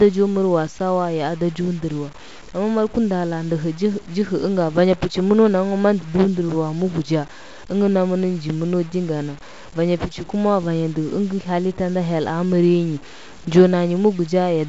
jo mɚr was awa, ya ada jo ndɚr wa amma magɚ gurnda laa ndɚ hɚ ji hɚ ɚnga manya pɚchi do ndɚr wa mugu cha ɚngɚ namɚn ji mɚno dinga na vanya pɚchi kuma vanya ndu ɚngɚ halite nda hyela mɚrini, njo nanyi mugu ja ya